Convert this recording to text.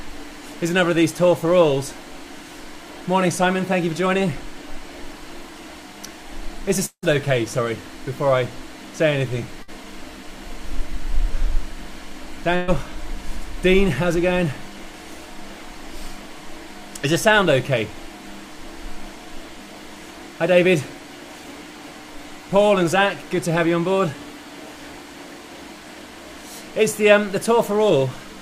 is another of these Tour for Alls. Morning, Simon. Thank you for joining. Is the sound okay? Sorry, before I say anything. Daniel, Dean, how's it going? Is the sound okay? Hi, David. Paul and Zach, good to have you on board. It's the um, the tour for all.